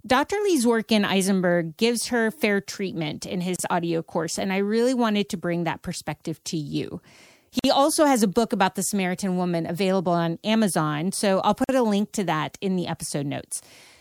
Dr. Lizorkin Eisenberg gives her fair treatment in his audio course, and I really wanted to bring that perspective to you. He also has a book about the Samaritan woman available on Amazon, so I'll put a link to that in the episode notes.